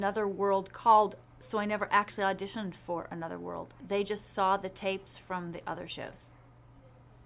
another world called. So I never actually auditioned for Another World. They just saw the tapes from the other shows.